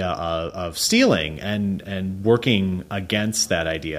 of, of, stealing and and working against that idea